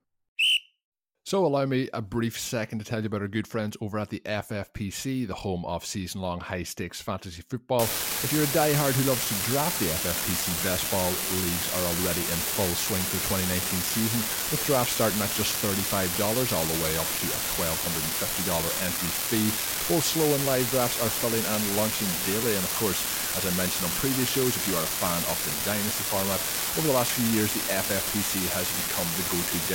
So, allow me a brief second to tell you about our good friends over at the FFPC, the home of season long high stakes fantasy football. If you're a diehard who loves to draft, the FFPC best ball leagues are already in full swing for the 2019 season, with drafts starting at just $35 all the way up to a $1,250 entry fee. Both slow and live drafts are filling and launching daily. And of course, as I mentioned on previous shows, if you are a fan of the Dynasty format, over the last few years, the FFPC has become the go to